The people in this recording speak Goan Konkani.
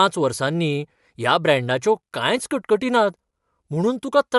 पांच वर्सांनी ह्या ब्रँडाच्यो कांयच कटकटी नात, म्हुणून तुका